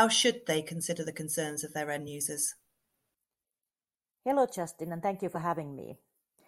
should they consider the concerns of their end users? Hello, Justine, and thank you for having me.